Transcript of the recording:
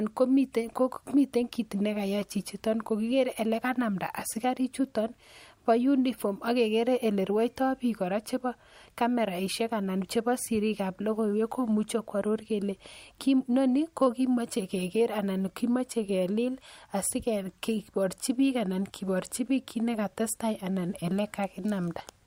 komitei kit nekayai chichiton kokiger ale kanamda askari chuto bo uniform akegeren ale rwoiton bik Koran chebo kameraishekanan chebo sirik ab lokoiwek komuchei kearor kele kimachei keker anan kimachei kelil asikeborchi bik kit nekatestai